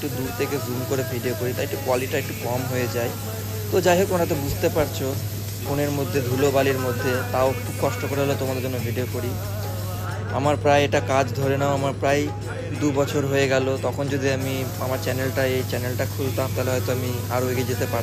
একটু দূর থেকে জুম করে ভিডিও করি তাই একটু কোয়ালিটা একটু কম হয়ে যায় তো যাই হোক ওনারা তো বুঝতে পারছো ফোনের মধ্যে ধুলো বালির মধ্যে তাও খুব কষ্ট করে হলে তোমাদের জন্য ভিডিও করি আমার প্রায় এটা কাজ ধরে নাও আমার প্রায় দু বছর হয়ে গেল তখন যদি আমি আমার চ্যানেলটা এই চ্যানেলটা খুলতাম তাহলে হয়তো আমি আরও এগিয়ে যেতে